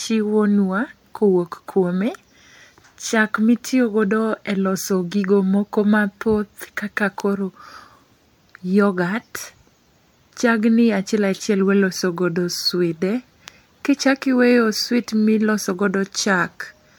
chiwonwa kowuok kuome. Chak mitiyo godo e loso gigo moko mathoth kaka koro yogat. Chagni achiel achiel waloso godo swide, kichakiweyo swit miloso godo chak,